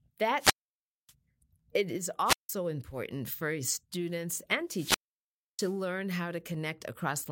That it is also important for students and learn how to connect across